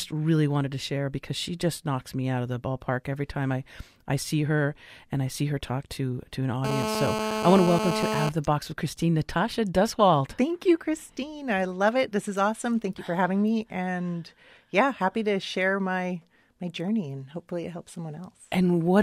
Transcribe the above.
really wanted to share because she just knocks me out of the ballpark every time I, I see her and I see her talk to to an audience. So I want to welcome to Out of the Box with Christine Natasha Duswalt. Thank you, Christine. I love it. This is awesome. Thank you for having me. And yeah, happy to share my my journey and hopefully it helps someone else. And what